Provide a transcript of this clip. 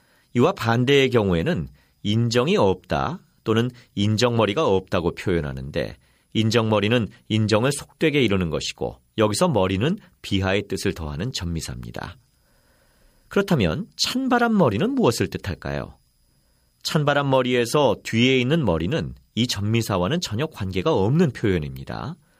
이와 반대의 경우에는 인정이 없다 또는 인정머리가 없다고 표현하는데 인정머리는 인정을 속되게 이루는 것이고 여기서 머리는 비하의 뜻을 더하는 전미사입니다. 그렇다면 찬바람 머리는 무엇을 뜻할까요? 찬바람 머리에서 뒤에 있는 머리는 이 전미사와는 전혀 관계가 없는 표현입니다.